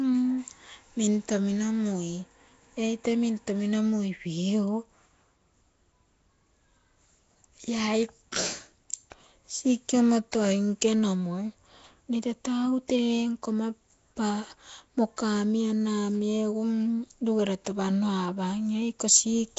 mimto mino mui, ei ite minto mino muipigu iai sick imotoinke nomui, mne tatu egu ten komma moka omi, ana omie egu rugeroto panno apamo eiko sick